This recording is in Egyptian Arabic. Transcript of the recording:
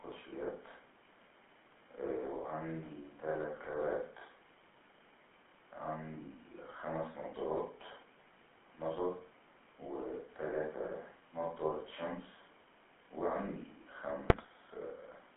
كوتشات ءءء وعندي تلات كابات عندي خمس نضارات نظر و تلاته نضارة شمس وعندي خمس ءءء